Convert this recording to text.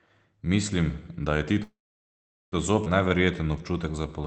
Mislim, da je Tito zopet neverjeten občutek za